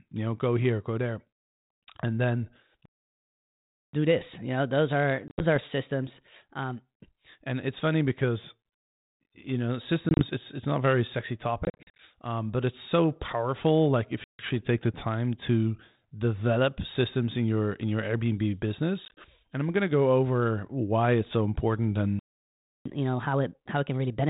You know, go here, go there, and then do this. You know, those are those are systems. Um, and it's funny because you know systems it's it's not a very sexy topic um, but it's so powerful like if actually take the time to develop systems in your in your Airbnb business. And I'm going to go over why it's so important and you know how it how it can really benefit